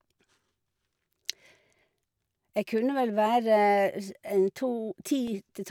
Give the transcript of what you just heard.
Jeg kunne vel være s en to ti til